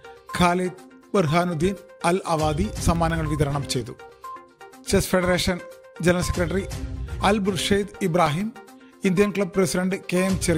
Khalid Burhanuddin Al Awadi സമ്മാനങ്ങൾ വിതരണം ചെയ്തു chess federation general secretary Al Burshaid Ibrahim Indian club president K M